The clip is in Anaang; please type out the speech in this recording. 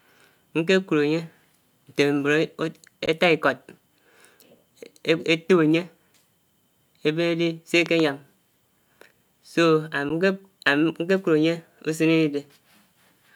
nkè kid ányè nyè átá ikòt étòp ányè èbèn èdi sèkè yám so ámi nkè ámi nkè kid ányè usèn idè